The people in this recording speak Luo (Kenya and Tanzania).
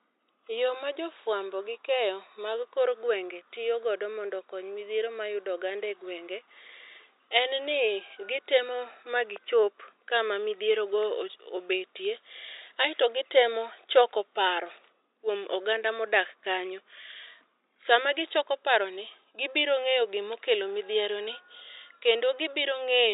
Yo ma jo fawambo gi keyo mar kor gwenge tiyo godo mondo okony midhiero ma yudo oganda e gwenge en ni gi temo ma gi chop kama midhiero obetie kasto gi temo choko paro kuom oganda ma odak kanyo. Saa ma gi choko paro ni gi biro ng'eyo gi ma okelo midhiero ni kendo gi biro ng'eyo